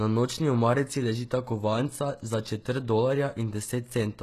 Na nočni omarici ležita kovanca za četrt dolarja in deset centov.